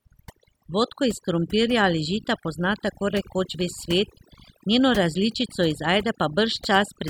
Vodko iz krompirja ali žita pozna tako rekoč ves svet, njeno različico iz ajde pa bržčas